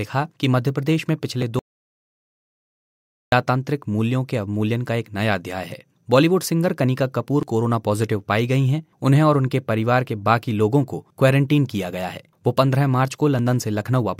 लिखा कि मध्य प्रदेश में पिछले दो प्रजातांत्रिक मूल्यों के अवमूल्यन का एक नया अध्याय है Bollywood singer Kanika Kapoor corona positive पाई गई हैं उन्हें और उनके परिवार के बाकी लोगों को क्वारंटीन किया गया है वो 15 मार्च को लंदन से लखनऊ वापस